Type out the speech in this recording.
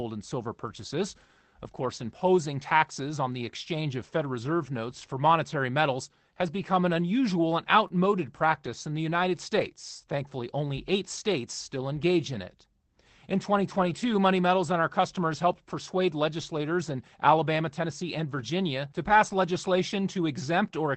gold and silver purchases, of course, imposing taxes on the exchange of Federal Reserve notes for monetary metals has become an unusual and outmoded practice in the United States. Thankfully, only eight states still engage in it. In 2022, Money Metals and our customers helped persuade legislators in Alabama, Tennessee, and Virginia to pass legislation to exempt or